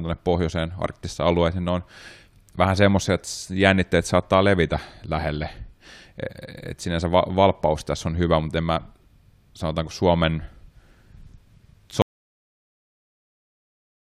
tuonne pohjoiseen arktisessa alueeseen, niin ne on vähän semmoisia, että jännitteet saattaa levitä lähelle. E-, et sinänsä va- valppaus tässä on hyvä, mutta en mä, sanotaanko Suomen